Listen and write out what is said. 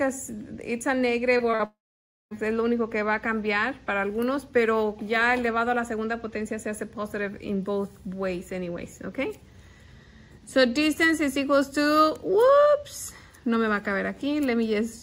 because it's a negative or a es lo único que va a cambiar para algunos, pero ya elevado a la segunda potencia se hace positive in both ways anyways, okay? So distance is equals to, whoops, no me va a caber aquí. Let me just